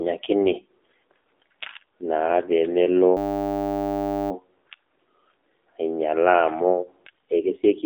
napunyakini naa pemelo na ainyala amu akeseki